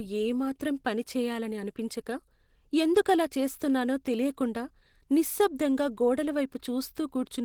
ఏమాత్రం పని చేయాలని అనిపించక, ఎందుకు అలా చేస్తున్నానో తెలియకుండా నిశ్శబ్దంగా గోడల వైపు చూస్తూ కూర్చునే